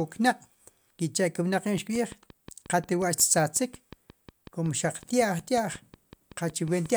knaq' ki'cha'ke wnaq chi' mxkb'iij, qatlewa' xttzatziik, kum xaq tya'j, tya'j qach ween